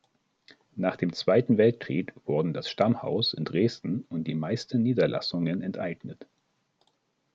Nach dem Zweiten Weltkrieg wurden das Stammhaus in Dresden und die meisten Niederlassungen enteignet.